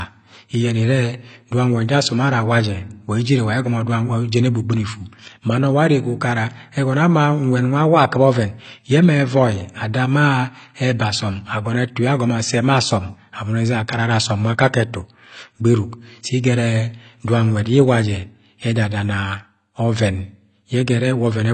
lyẹnẹ irẹ dọng anuẹed Jẹ yẹ asom ara aula jẹ ula arẹ eje ẹgọmọ jẹn ẹgbɨ gɨno efu, ma nọ ụlẹ are ga ukara ẹgọnọ ama nwẹd nulẹ aula akɨp ọvẹn yẹ ẹmẹ ẹvọi ada ma ẹba asọne agọnọ ẹtu yẹ agọnọ asẹ ma asọm abọnọ izom akana asọm ga akakẹ ẹtu gbẹruk si igẹrẹ dọnuiẹd yẹ iuea jẹ ẹdada na ọvẹn yẹ ẹgẹrẹ ọvẹn